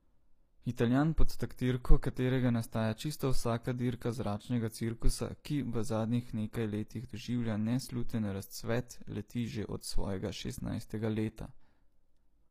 Italijan, pod taktirko katerega nastaja čisto vsaka dirka zračnega cirkusa, ki v zadnjih nekaj letih doživlja nesluten razcvet, leti že od svojega šestnajstega leta.